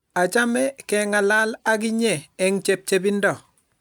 Achame keng'alal ak inyee eng chepcheindo